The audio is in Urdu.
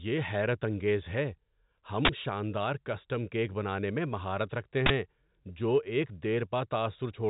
یہ حیرت انگیز ہے! ہم شاندار کسٹم کیک بنانے میں مہارت رکھتے ہیں جو ایک دیرپا تاثر